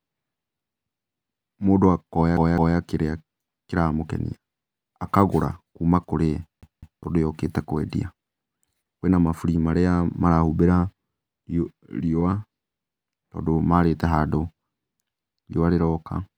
mũndũ akoya kĩrĩa kĩramũkenia. Akagũra kuma kũrĩ ũrĩa ũkĩte kwendia. Kwĩna maburi marĩa marahumbĩra riũa, tondũ marĩte handũ riũa rĩroka.